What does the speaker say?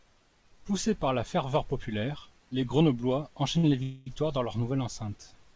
Poussés par la ferveur populaire, les Grenoblois enchaînent les victoires dans leur nouvelle enceinte.